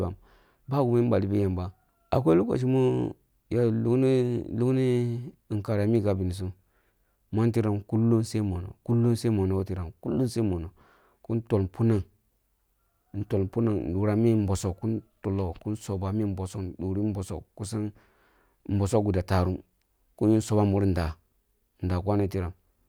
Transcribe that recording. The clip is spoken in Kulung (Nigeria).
dwam, ba gimin ballibi yamba. Akwai lokoci muni lukmī lukni nkari ah migi ah bensum, mantiram kullum se mono kullum se mono woh tiram kullum se mono kun tol punangi, kun tol punangi durah ah mi bossog kin tolloh kin dura mi bossog kin tolloh kin durah mi bossog kusam bossog guda tarum kin yu sobova mureh ndah, ndah kwane tiram